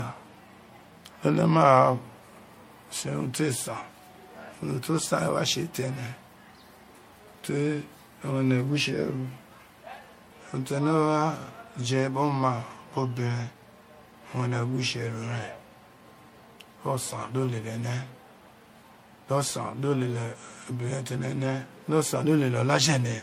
ene ma ra fe urun tee ran urun tosan owun re wa tse tene tori ene gwitse ren o run tere wa je biri oma biri obiren wu ene gwitse ro ren do san do lele ene dosan do lele ebiren ti ene ne do san do lele otaja ene